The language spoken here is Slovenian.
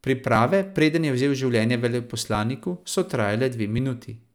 Priprave, preden je vzel življenje veleposlaniku, so trajale dve minuti.